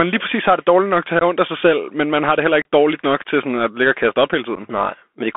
man lige præcis har det dårligt nok til at have ondt af sig selv, men man har det heller ikke dårligt nok til sådan at ligge og kaste op hele tiden. Nej, men det